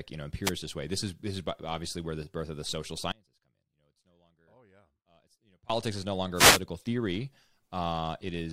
you know, empiricist way. This is this is obviously where the birth of the social sciences politics is no longer a political theory uh, it is